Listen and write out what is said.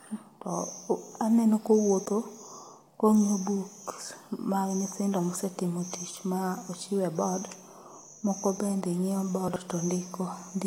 to aneno kowuotho kong'iyo books mag nyithindo mosetimo tich ma ochiwo e board. Moko bende ng'iyo board to ndiko,